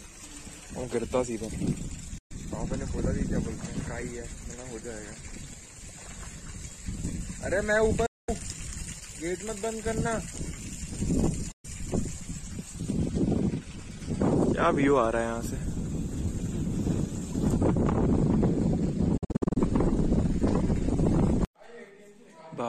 वो गिरता सीधा वहाँ मैंने बोला भी क्या बोलते हैं काई है मेरा हो जाएगा अरे मैं ऊपर गेट मत बंद करना क्या व्यू आ रहा है यहाँ से